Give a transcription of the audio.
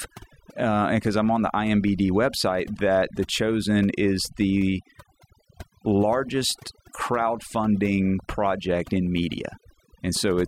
because uh, I'm on the IMBD website, that the Chosen is the largest crowdfunding project in media, and so